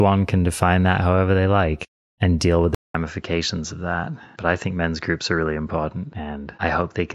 one can define that however they like and deal with the ramifications of that. But I think men's groups are really important and I hope they